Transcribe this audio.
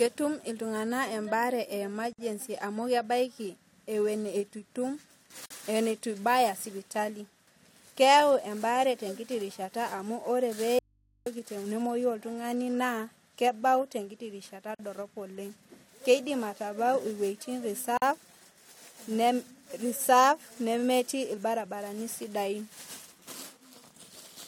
Ketum iltung'ana embaare e emergency amu kibaki ewuen eitu ibaya sipitali. Keyau embaare tenkiti rishata amu ore pee ioshoki tenemouyu oltung'ani naa kebau tenkiti rishata dorop oleng'. Keidim etabau inwuetin reserve anaa remote nemetii ilbaribarani sidain.